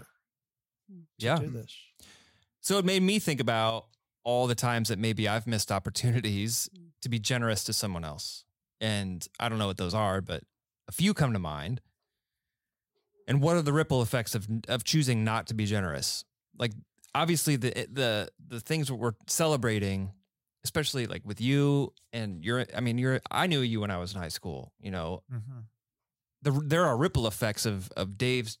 To yeah. do this. So it made me think about all the times that maybe I've missed opportunities to be generous to someone else. And I don't know what those are, but a few come to mind. And what are the ripple effects of of choosing not to be generous? Like obviously the the the things that we're celebrating especially like with you and you're I mean you're I knew you when I was in high school, you know. Mm-hmm. The, there are ripple effects of of Dave's